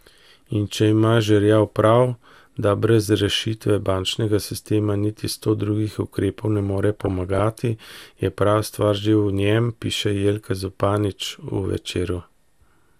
In če ima Žerjav prav, da brez rešitve bančnega sistema niti sto drugih ukrepov ne more pomagati, je prava stvar že v njem, piše Jelka Zupanič v Večeru.